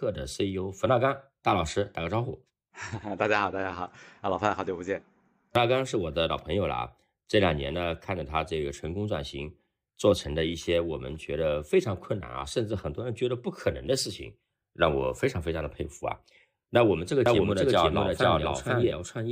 氪的 CEO 冯大刚，大老师打个招呼。大家好，大家好，啊老范，好久不见。大刚是我的老朋友了啊，这两年呢，看着他这个成功转型，做成的一些我们觉得非常困难啊，甚至很多人觉得不可能的事情，让我非常非常的佩服啊。那我们这个节目呢，叫老范聊创业。